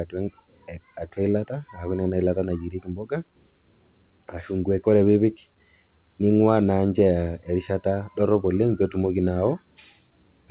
atua eilata, enailata nayierieki impuka ashu nkuek. Ore pee ipik ning'ua naa nteya erishata dorop oleng petumoki naa aoo